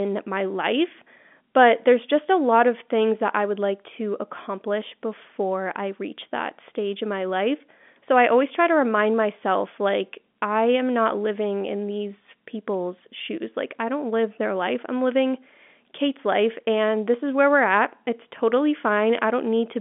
in my life. But there's just a lot of things that I would like to accomplish before I reach that stage in my life. So I always try to remind myself, like, I am not living in these people's shoes. Like, I don't live their life. I'm living Kate's life, and this is where we're at. It's totally fine. I don't need to